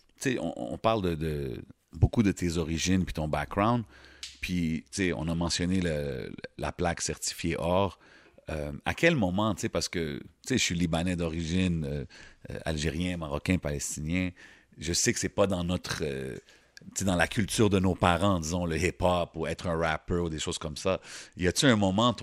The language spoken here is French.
sais, on, parle de, beaucoup de tes origines puis ton background. Puis, tu sais, on a mentionné la plaque certifiée or. Euh, à quel moment, tu sais, parce que, tu sais, je suis libanais d'origine, algérien, marocain, palestinien. Je sais que c'est pas dans notre dans la culture de nos parents, disons, le hip-hop ou être un rapper ou des choses comme ça. Y a-t-il un moment, toi,